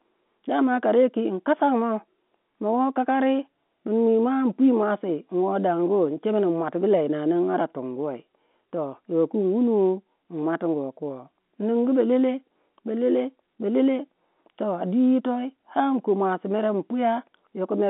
dama kare kwi in kasangu mou mowoh kakari in muima in pwi mausi in woh dangu in chemin in muatugu lei nanami ara tunguwei. Toh yo ku in wunuwei in mautunguwei ko in ningu balele balele belele toh a dwi yitoi har in koh muasi mere in puya yoko